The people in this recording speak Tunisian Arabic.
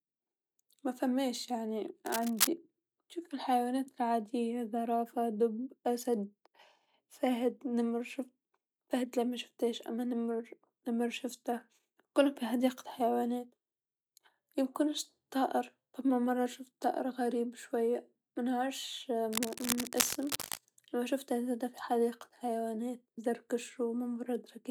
مفماش يعني عندي، نشوف حيوانات العاديه زرافه دب أسد فهد تمرشفت، لا فهد مشفتاش أما نمر، نمر شفتا الكل بحديقة الحيوانات، يمكنش طائر فما مرا شفت طائر غريب شويا، منعرفش الإسم أما شفته زادا في حديقة الحيوانات زركش و ممرض يادرا